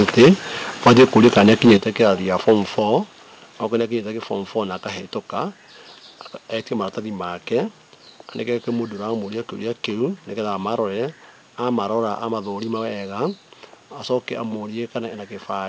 manjie kũrĩa kana nĩakinyĩre kĩrathi kĩa Form Four. Auga ni akinyĩte kĩa Form Four na akahetũka, eke maratathi make, anengere mũndũ ũrĩa ũramũria kĩũria kĩu nĩ getha amarore. Amarora amathũrime wega, acoke amũrie kana ena kĩbandĩ.